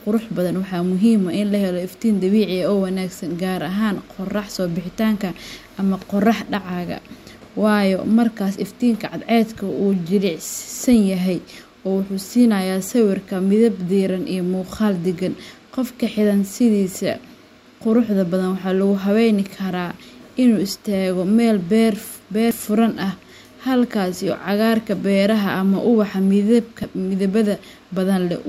qurux badan, waxaa muhiim ah in la helo iftiin dabiici ah oo wanaagsan, gaar ahaan qorrax soo bixitaanka ama qorrax dhacaya, waayo markaas iftiinka cadceedu wuu jilicsan yahay oo wuxuu siinayaa sawirka midab diiran iyo muuqaal degan. Qofka xidhan sidiisa quruxda badan ayaa lagu habeyn karaa inuu istaago meel beer furan ah, halkaas oo cagaarka beeraha ama ubaxa midabada badan leh